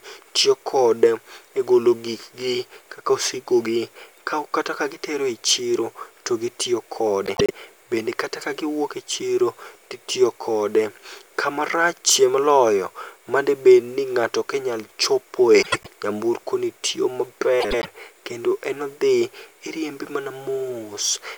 tiyo kode e golo gikgi kaka osigo gi. Kaok kata ka gitero e chiro, to gitiyo kode. Bende kata ka giwuok e chiro, titiyo kode. Kamarachie moloyo madebedni ng'ato okenyal chopoe, nyamburkoni tiyo maber. Kendo en odhi, iriembe mana moos.